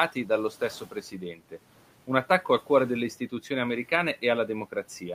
dallo stesso presidente. Un attacco al cuore delle istituzioni americane e alla democrazia.